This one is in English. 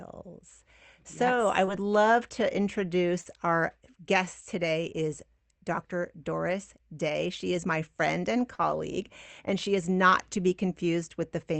details. So yes. I would love to introduce our guest today is Dr. Doris Day. She is my friend and colleague, and she is not to be confused with the